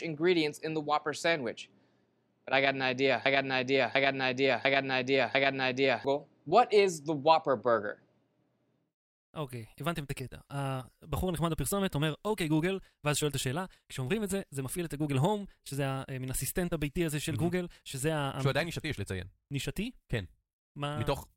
ingredients in the Whopper sandwich. but I got an idea. Google, what is the Whopper burger? אוקיי, okay, הבנתם את הקטע. הבחור הנחמד בפרסומת אומר, אוקיי, okay, גוגל, ואז שואל את השאלה. כשאומרים את זה, זה מפעיל את הגוגל הום, שזה אה, מין אסיסטנט הביתי הזה של mm-hmm. גוגל, שזה ה... שהוא עדיין נישתי, יש לציין. נישתי? כן. מה... מתוך